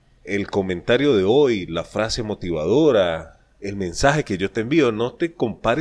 el comentario de hoy, la frase motivadora, el mensaje que yo te envío, no te compares